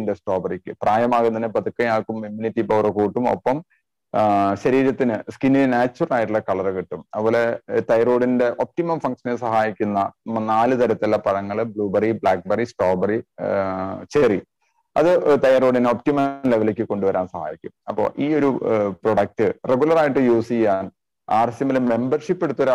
ഉണ്ട് സ്ട്രോബെറിക്ക് പ്രായമാകുന്നതിനെ പതുക്കെയാക്കും immunity power കൂട്ടും ഒപ്പം ശരീരത്തിന് സ്കിന്നിന് നാച്ചുറൽ ആയിട്ടുള്ള കളർ കിട്ടും അതുപോലെ തൈറോയിഡിന്റെ ഒപ്റ്റിമം ഫംഗ്ഷനെ സഹായിക്കുന്ന നാല് തരത്തിലുള്ള പഴങ്ങൾ ബ്ലൂബെറി ബ്ലാക്ക്ബെറി സ്ട്രോബെറി ചെറി അത് തൈറോയിഡിനെ ഒപ്റ്റിമൽ ലെവലിലേക്ക് കൊണ്ടുവരാൻ സഹായിക്കും അപ്പോൾ ഈ ഒരു പ്രൊഡക്റ്റ് റെഗുലർ ആയിട്ട് യൂസ് ചെയ്യാൻ ആർ സി എമ്മിൽ മെമ്പർഷിപ്പ് എടുത്ത